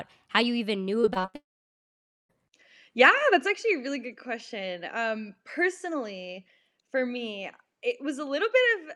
how you even knew about Yeah, that's actually a really good question. Um, personally, for me, it was a little bit of